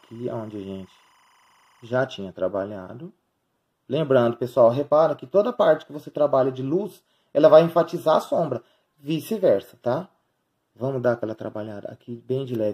aqui, onde a gente já tinha trabalhado. Lembrando, pessoal, repara que toda parte que você trabalha de luz, ela vai enfatizar a sombra, vice-versa, tá? Vamos dar aquela trabalhada aqui, bem de leve